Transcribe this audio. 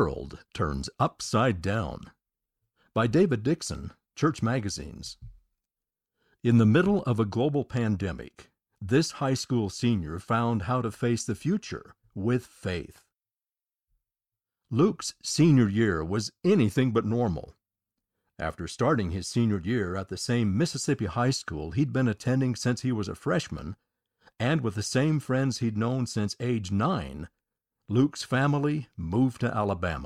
World Turns Upside Down by David Dixon, Church Magazines. In the middle of a global pandemic, this high school senior found how to face the future with faith. Luke's senior year was anything but normal. After starting his senior year at the same Mississippi high school he'd been attending since he was a freshman, and with the same friends he'd known since age nine, Luke's family moved to Alabama.